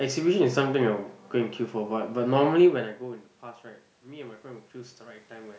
exhibition is something I will go and queue for what but normally when I go in the past right me and my friend will choose the right time where